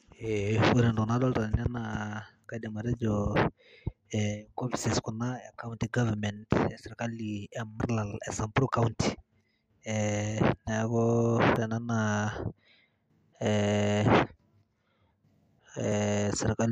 ore entoki nadolita tene naa kaidim atejo, enkopis ena ee county government ee sirkali ee marlal ee samburu county. neaku ore ena naa sirkali